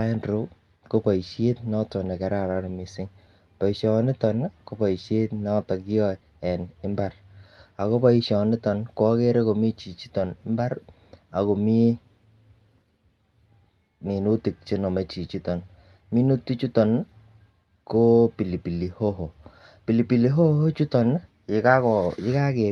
en ireyu kobaishen nekararan mising ako baishet niton ko noton kiyae en imbar ako baishet niton agere komiten chichiton imbar akomi minutik chename chichiton minutik chuton ko pilipili hoho ,ako pilipili hoho chutonyekakeminbakorut